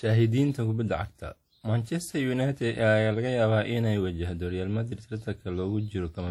(Shahidinta kubada cagta) Manchester United ayaa laga yaabaa inay wajahdo Real Madrid tartanka loogu jiro